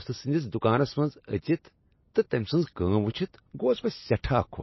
سٕندس دُکانس منٛز أژتھ تہٕ تمۍ سٕنز کٲم وٕچھتھ گوس بہ سیٹھاہ